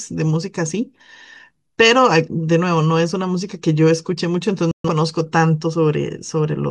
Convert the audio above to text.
de música así. Pero, ah, de nuevo, no es una música que yo escuché mucho, entonces conozco tanto sobre, sobre